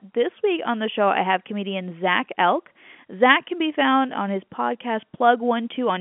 This week on the show, I have comedian Zach Elk. Zach can be found on his podcast Plug One Two on